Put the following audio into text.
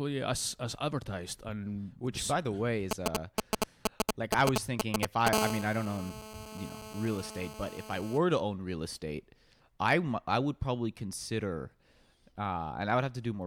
actually as as advertised, and which by the way is uh, like I was thinking if I I mean I don't own you know real estate. But if I were to own real estate, I I would probably consider. Uh, and I would have to do more